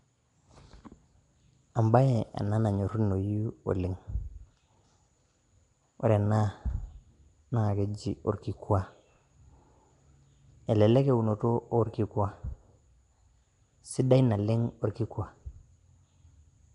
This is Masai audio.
Embaye ena nanyorunoyu oleng, ore ena naa keji orkikua, elelek eunoto orkikua, sidai naleng orkikua